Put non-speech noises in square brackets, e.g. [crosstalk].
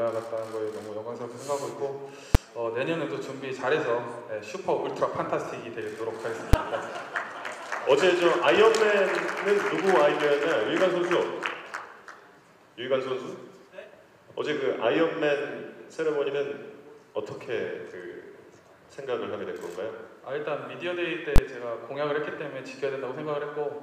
올라갔다는 거에 너무 영광스럽게 생각하고 있고 어, 내년에도 준비 잘해서 네, 슈퍼 울트라 판타스틱이 되도록 하겠습니다. [laughs] 어제 저 아이언맨은 누구 아이언맨이냐? 유희관 선수. 유희관 선수? 네? 어제 그 아이언맨 세레머니는 어떻게 그 생각을 하게 된 건가요? 아, 일단 미디어데이 때 제가 공약을 했기 때문에 지켜야 된다고 생각을 했고